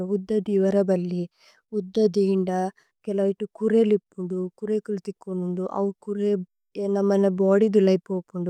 ഉദ്ദദി വരബല്ലി, ഉദ്ദദി ഇന്ദ കേലൈതേ കുരേലിപ്പുന്ദു കുരേകുല്। ഥിക്കുനുന്ദു അവു കുരേ നമന ബോദി ദുലൈ പോപുന്ദു।